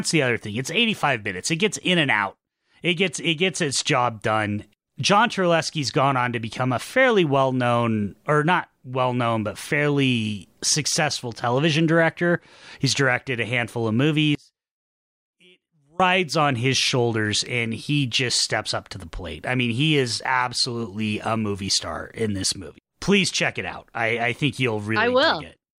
that's the other thing. It's 85 minutes. It gets in and out. It gets it gets its job done. John Terlesky's gone on to become a fairly well-known or not well-known but fairly successful television director. He's directed a handful of movies it rides on his shoulders and he just steps up to the plate. I mean, he is absolutely a movie star in this movie please check it out. I, I think you'll really I will. it.